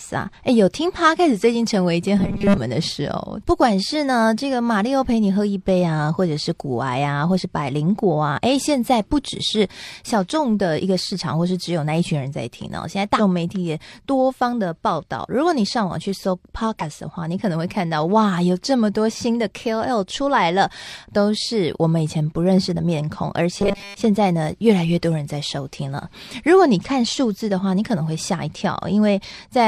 啊？哎，有听 podcast，最近成为一件很热门的事哦。不管是呢，这个马里奥陪你喝一杯啊，或者是古埃啊，或是百灵果啊，哎，现在不只是小众的一个市场，或是只有那一群人在听哦。现在大众媒体也多方的报道。如果你上网去搜 podcast 的话，你可能会看到哇，有这么多新的 KOL 出来了，都是我们以前不认识的面孔，而且现在呢，越来越多人在收听了。如果你看数字的话，你可能会。吓一跳，因为